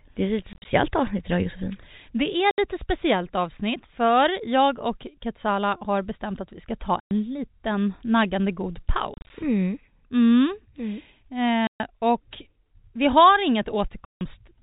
Det är ett lite speciellt avsnitt idag Josefin. Det är lite speciellt avsnitt för jag och Ketsala har bestämt att vi ska ta en liten naggande god paus. Mm. Mm. Mm. Eh, och vi har inget återkomstdatum,